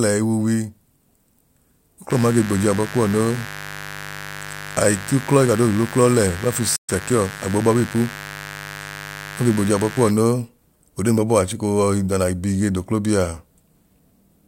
le iwuwi uklọ ọma ige gboji abọ kuwọ no. Ai t'uklọ ẹga doodu l'klọ le l'office secure na gboo bọbi ipu oge gboji agọ kuwọ noo. Odee mbabọọaa achiko yọi dala igbihi yọi d'oklobia